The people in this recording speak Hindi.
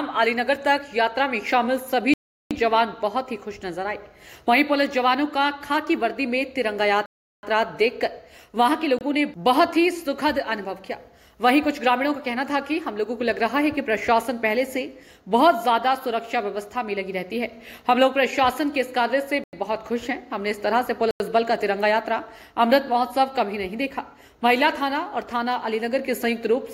आलीनगर तक यात्रा में शामिल सभी जवान बहुत ही खुश नजर आए वहीं पुलिस जवानों का खाकी वर्दी में तिरंगा यात्रा देखकर वहां के लोगों ने बहुत ही सुखद अनुभव किया वहीं कुछ ग्रामीणों का कहना था कि हम लोगों को लग रहा है कि प्रशासन पहले से बहुत ज़्यादा सुरक्षा व्यवस्था में लगी रहती है हम लोग प्रशासन के इस कार्य से बहुत खुश हैं हमने इस तरह से पुलिस बल का तिरंगा यात्रा अमृत महोत्सव कभी नहीं देखा महिला थाना थाना और थाना अलीनगर के संयुक्त रूप